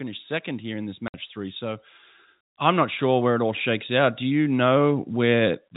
finished second here in this match three. So I'm not sure where it all shakes out. Do you know where